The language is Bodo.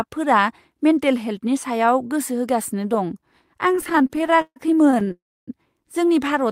स्टार्टआपफोरा मेन्टेल हेल्थनि सायाव गोसो होगासिनो दं! आं सानफेराखैमोन जोंनि भारतआ